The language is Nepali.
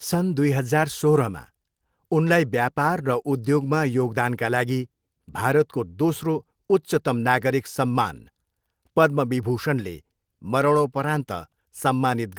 सन् दुई हजार सोह्रमा, उनलाई व्यापार र उद्योगमा योगदानका लागि भारतको दोस्रो उच्चतम नागरिक सम्मान पद्म विभूषणले मरणोपरान्त सम्मानित